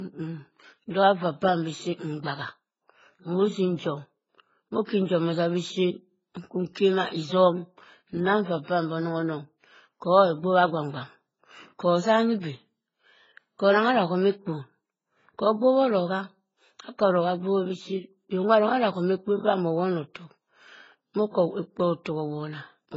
ntongha ha vaa pam biship mgbaha mosinjum. Mokinjum ossah biship. Nkwu nkema isom nnang vaa pam imbi onong onong. kho e gbobha agbang gbang, khor zanghi tbu khor rongha adah homa ekpon. khor gbobha orongha akah oroha agbobhi biship. Oyok nwa rong adah khoma ekpon ffa mowonotok. Mokotok owona, mo